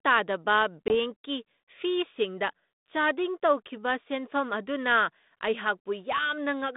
ꯇꯥꯗꯕ ꯕꯦꯡꯛꯀꯤ ꯐꯤꯁꯤꯡꯗ ꯆꯥꯗꯤꯡ ꯇꯧꯈꯤꯕ ꯁꯦꯟꯐꯝ ꯑꯗꯨꯅ ꯑꯩꯍꯥꯛꯄꯨ ꯌꯥꯝꯅ